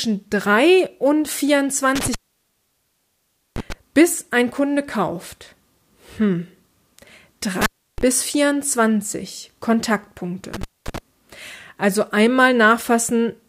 zwischen drei und 24 bis ein Kunde kauft. Hm. Drei bis 24 Kontaktpunkte. Also einmal nachfassen